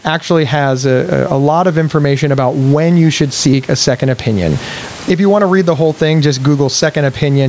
actually has a, a lot of information about when you should seek a second opinion. If you want to read the whole thing, just Google second opinion